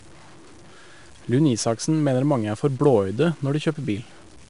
Lund-Isaksen mener mange er for blåøyde når de kjøper bil.